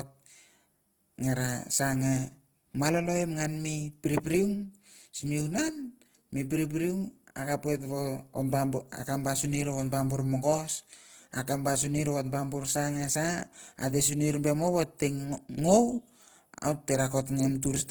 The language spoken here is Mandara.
nge rasa malaoim ngan mi peringe se unan mi pirpir akapvit na mogos akap no suri suri na sa na ate suair vatvegu ote kot ve mutr